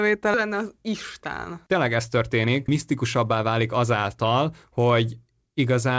felvételeken, lenne az Isten. Tényleg ez történik, misztikusabbá válik azáltal, hogy